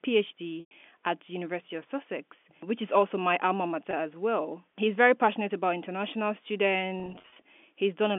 PhD at University of Sussex, which is also my alma mater as well. He's very passionate about international students. He's done a